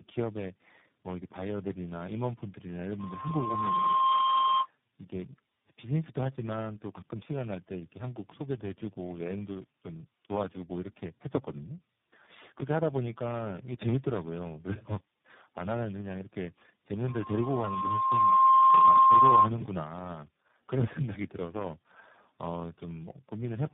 기업의 뭐 이게 바이어들이나 임원분들이나 이런 분들이 한국 오면은 이제 이게 비즈니스도 하지만 또 가끔 시간 날 때 이렇게 한국 소개도 해주고 여행도 좀 도와주고 이렇게 했었거든요. 그렇게 하다 보니까 이게 재밌더라고요. 그래서 아 나는 그냥 이렇게 재밌는 데를 데리고 가는 게 훨씬 내가 즐거워하는구나 그런 생각이 들어서 어좀 뭐 고민을